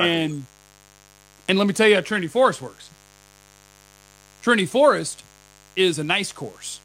Michael. And and let me tell you how Trinity Forest works. Trinity Forest is a nice course.